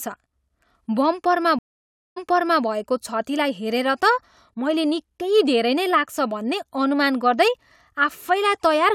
बम्परमा भएको क्षतिलाई हेरेर त मैले निकै धेरै नै लाग्छ भन्ने अनुमान गर्दै आफैँलाई तयार